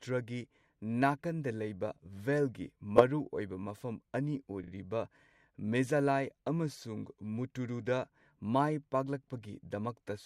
ꯅꯥꯀꯟꯗ ꯂꯩꯕ ꯚꯦꯜ ꯒꯤ ꯃꯔꯨ ꯑꯣꯏꯕ ꯃꯐꯝ ꯑꯅꯤ ꯑꯣꯏꯔꯤꯕ ꯃꯤꯓꯥꯂꯥꯏ ꯑꯃꯁꯨꯡ ꯃꯨꯠꯇꯨꯔꯨꯗ ꯃꯥꯏꯄꯥꯛꯂꯛꯄꯒꯤꯗꯃꯛꯇꯁꯨ